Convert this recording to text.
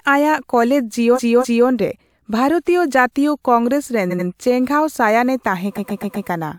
ᱟᱭᱟᱜ ᱠᱚᱞᱮᱡᱽ ᱡᱤᱭᱚᱱᱨᱮ ᱵᱷᱟᱨᱚᱛᱤᱭᱚ ᱡᱟᱹᱛᱤᱭᱚ ᱠᱚᱝᱜᱨᱮᱥ ᱨᱮᱱ ᱪᱮᱜᱷᱟᱸᱣ ᱥᱟᱭᱟᱱᱮ ᱛᱟᱸᱦᱮᱠᱟᱱᱟ ᱾